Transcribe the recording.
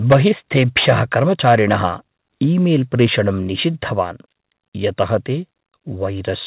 बहिःस्थेभ्यः कर्मचारिणः ईमेल्प्रेषणं निषिद्धवान्, यतः ते